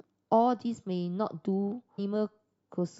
all this may not do animal